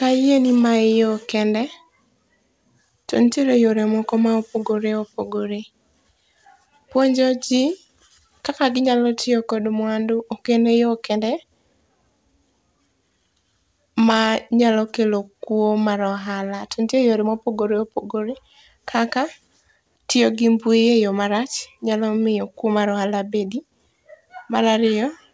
ayie ni mae yo kende. To nitiere yore moko ma opogore opogore. Puonjo ji kaka ginyalo tiyo kod mwandu ok ene yo kende ma nyalo kelo kuo mar ohala. To nitiere yore mopogore opogore kaka tiyo gi mbui e yo marach nyalo miyo kuo mar ohala bedi. Mar ariyo,